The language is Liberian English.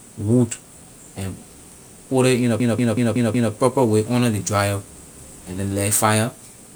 wood and put it in a proper way under the dryer and they light fire